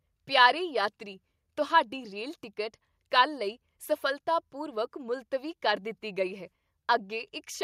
ਪਿਆਰੇ ਯਾਤਰੀ, ਤੁਹਾਡੀ ਰੇਲ ਟਿਕਟ ਕੱਲ੍ਹ ਲਈ ਸਫ਼ਲਤਾਪੂਰਵਕ ਮੁਲਤਵੀ ਕਰ ਦਿੱਤੀ ਗਈ ਹੈ। ਅੱਗੇ ਇੱਕ